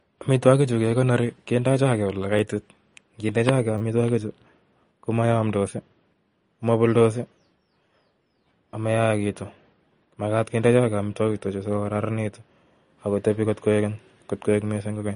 Amitwogik chu kekonori kendoi choge ole kaitit. Nginde choge amitwogik chu komayamdos, mabuldos, amayaagitu, makat kinde choge amitwogik chu asigo kararanitu akotebi kot koek keny kot koek missing kokeny